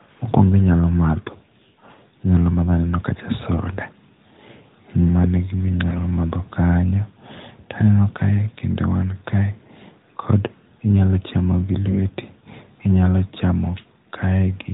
Mokuongo inyalo madho. Inyalo madho, aneno kacha soda. Mano e gima inyalo madho kanyo. Taneno kae kendo wan kae kod inyalo chamo gi lweti, inyalo chamo kae gigi